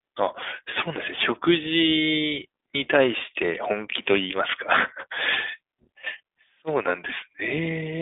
あ、そうなんですね。食事に対して本気と言いますか。そうなんですね。